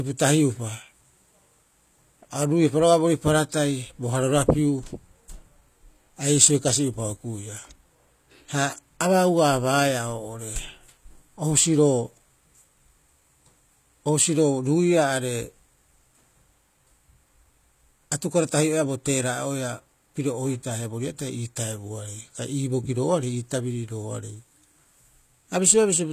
aripu tahiupa, a ruiepa roga'a boorii paratatai bo harorapiu a iisioi kasi'upa hukuia, ha abauaabaaea oo'ore o husiro o husiroo ruiaa are, atukara tahi'oea bo teera'oea piro oitaa haia bo riatai ii taebuoarei ii bogirooarei ii tabirirooarei. A bisioea bisio